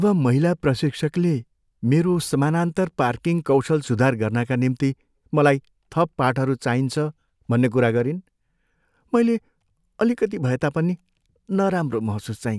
महिला प्रशिक्षकले मेरो समानान्तर पार्किङ कौशल सुधार गर्नाका निम्ति मलाई थप पाठहरू चाहिन्छ भन्ने कुरा गरिन्, मैले अलिकति भए तापनि नराम्रो महसुस चाहिँ